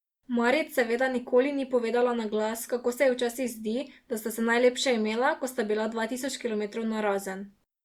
Marit seveda nikoli ni povedala na glas, kako se ji včasih zdi, da sta se najlepše imela, ko sta bila dva tisoč kilometrov narazen.